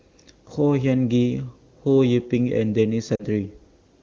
Khor Ean Ghee Ho Yee Ping and Denis Santry